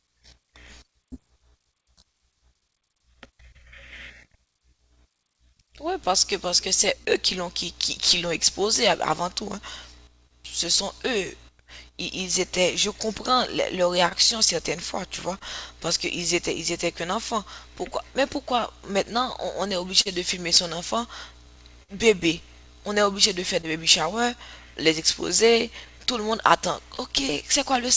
Oui, parce que parce que c'est eux qui l'ont qui, qui, qui l'ont exposé av- avant tout. hein. Ce sont eux i- ils étaient, je comprends le- leur réaction certaines fois, tu vois, parce qu'ils étaient, ils étaient qu'un enfant. Pourquoi? Mais pourquoi maintenant on, on est obligé de filmer son enfant bébé? On est obligé de faire des baby showers, les exposer, tout le monde attend. Ok, c'est quoi le